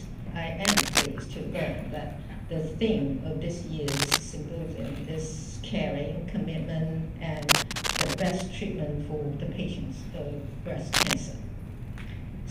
I am pleased to learn that the theme of this year's symposium is caring, commitment, and the best treatment for the patients of breast cancer.